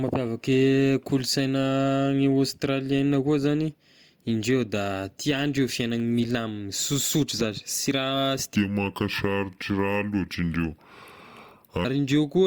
mampiavaky e kolonsaina any Australienne koa zany, indreo da tiandreo fiaignany milamigna, sosotra zashy, sy raha sy tia maka sarotry raha loatra indreo, ary indreo koa